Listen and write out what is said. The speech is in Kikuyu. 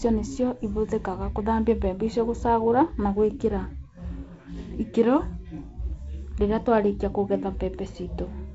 icio nĩcio ihũthĩkaga gũthambia mbembe icio, gũcagũra na gwĩkĩra ikĩro rĩrĩa twarĩkia kũgetha mbembe citũ.